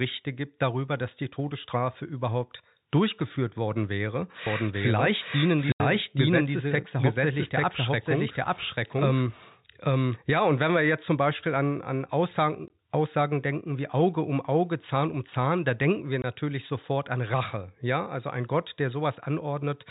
Berichte gibt darüber, dass die Todesstrafe überhaupt durchgeführt worden wäre. Vielleicht dienen diese Gesetzestexte hauptsächlich der Abschreckung. Ähm, ja, und wenn wir jetzt zum Beispiel an, an Aussagen Aussagen denken wie Auge um Auge, Zahn um Zahn, da denken wir natürlich sofort an Rache. Ja, also ein Gott, der sowas anordnet,